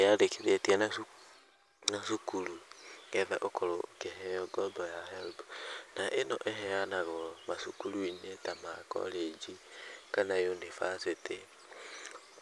wĩyandĩkithĩtie na cukuru getha ũkorwo ũkĩheo ngombo ya HELB. Na ĩno ĩheanagwo thukuru-inĩ ta ma college kana yunivasĩtĩ